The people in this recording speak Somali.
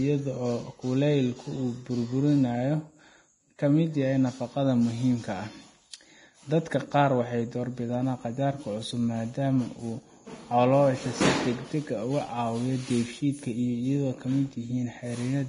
iyadoo kulaylka uu burburiyo qaybo ka mid ah nafaqada muhiimka ah dadka qaar waxay door bidaan qajaarka cusub maadaama uu caloosha si degdeg ah uga caawiyo dheefshiidka iyadoo ay ka mid yihiin xeryo